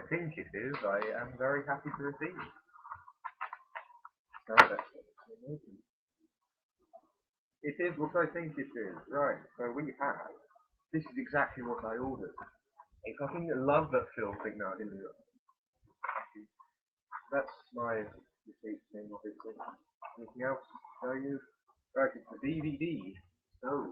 think it is, I am very happy to receive it. it is what I think it is. Right, so we have. This is exactly what I ordered. I fucking love that film thing now, I didn't do That's my receipt thing, obviously. Anything else to show you? Right, it's the DVD. So,